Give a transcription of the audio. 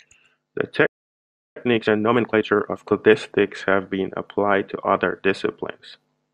The techniques and nomenclature of cladistics have been applied to other disciplines.